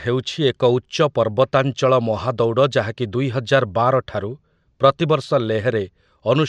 ହେଉଛି ଏକ ଉଚ୍ଚ ପର୍ବତାଞ୍ଚଳ ମହାଦୌଡ଼ ଯାହାକି ଦୁଇହଜାର ବାର ଠାରୁ ପ୍ରତିବର୍ଷ ଲେହ୍‌ରେ